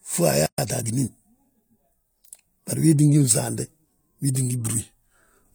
fo ayaata a ginín, bari wii tti gi fnsaante, wii ttin gí bruwi;